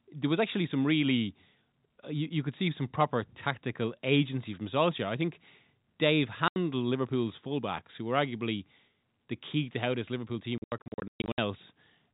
There was actually some really, uh, you, you could see some proper tactical agency from Solskjaer. I think Dave handled Liverpool's fullbacks, who were arguably the key to how this Liverpool team worked more than anyone else,